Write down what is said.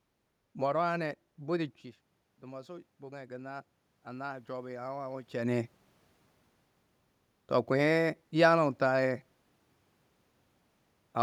Mor-ã ni budi čî, dumosu bugo-ĩ gunna anna-ã ha čoobi, aũ aũ hu čeni. To kuĩ yanuũ taĩ.